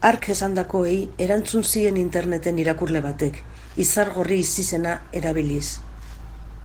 Hark esandakoei erantzun zien interneten irakurle batek, Izargorri ezizena erabiliz.